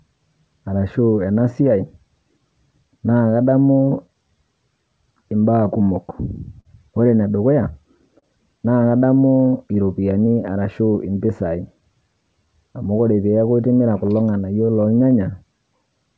arashuu enasiai, naa kadamuu imbaa kumok. Ore enedukuya naa kadamu iropiani arashu impisai amu ore peaku itimira kulo ng'anayio lolnyanya